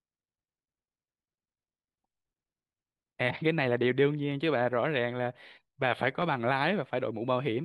À, cái này là điều đương nhiên chứ bà rõ ràng là bà phải có bằng lái và phải đội mũ bảo hiểm